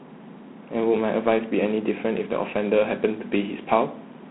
and would my advice be any different if the offender happened to be his pal